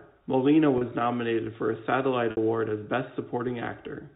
Molina was nominated for a Satellite award as Best Supporting Actor.